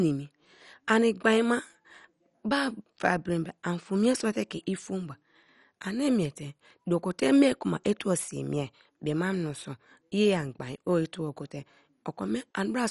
ani gbaen ma ba fa brenbe ani fom ye sote kei fom ba ani miete dukute mie ku ma i tuo sii mie be ma niniso i an gbain o i tuo gote, oka me an bra